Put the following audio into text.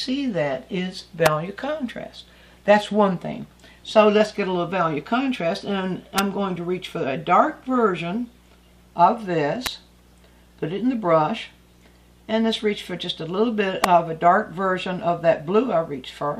see that is value contrast. That's one thing. So let's get a little value contrast and I'm going to reach for a dark version of this, put it in the brush, and let's reach for just a little bit of a dark version of that blue I reached for